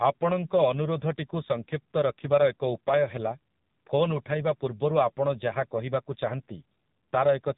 ଆପଣଙ୍କ ଅନୁରୋଧଟିକୁ ସଂକ୍ଷିପ୍ତ ରଖିବାର ଏକ ଉପାୟ ହେଲା, ଫୋନ୍ ଉଠାଇବା ପୂର୍ବରୁ ଆପଣ ଯାହା କହିବାକୁ ଚାହାଁନ୍ତି ତା'ର ଏକ